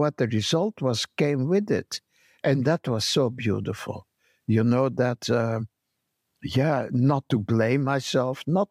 what the result was came with it. And that was so beautiful. You know, that, uh, yeah, not to blame myself, nothing,